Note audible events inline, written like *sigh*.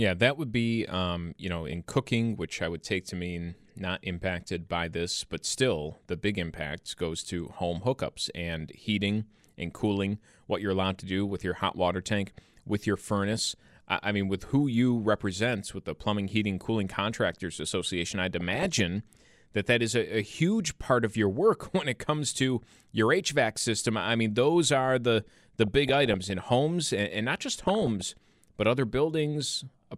Yeah, that would be, um, you know, in cooking, which I would take to mean not impacted by this, but still the big impact goes to home hookups and heating and cooling, what you're allowed to do with your hot water tank, with your furnace. I mean, with who you represent with the Plumbing, Heating, Cooling Contractors Association, I'd imagine that that is a, a, huge part of your work *laughs* when it comes to your HVAC system. I mean, those are the the big items in homes, and, and not just homes, but other buildings,